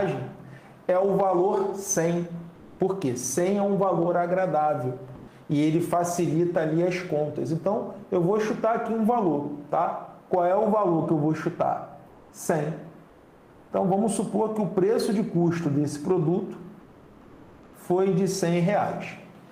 é o valor 100. Porque 100 é um valor agradável e ele facilita ali as contas. Então, eu vou chutar aqui um valor, tá? Qual é o valor que eu vou chutar? 100. Então, vamos supor que o preço de custo desse produto foi de 100 reais.